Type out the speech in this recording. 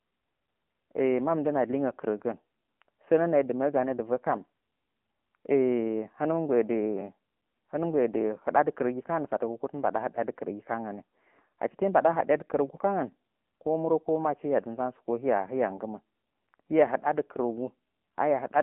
ma mɨndən lingə kɨrəgən, sənə nə ə dɨməə ganə dɨrə kam hɨn mɨ hɨn mɨ mgbə'ə dɨ hɨɗadɨ kɨrəgi kangən tatəko ko tɨn mbaɗa hɨɗadɨ kɨrəgi kangən fattəko ko tɨn mbaɗa nɨɗadɨ kɨrəgi kangənnɨ. Achi tii mbaɗa hɨɗadɨ kɨrəgu kangən, ko murəko madɨchi hiya dzɨ nzan zɨkoi hiya nggɨmə. A hiya hɨɗadɨ